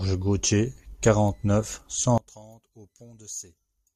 Gautier, quarante-neuf, cent trente aux Ponts-de-Cé